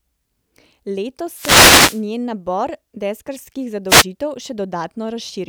Letos se je njen nabor deskarskih zadolžitev še dodatno razširil.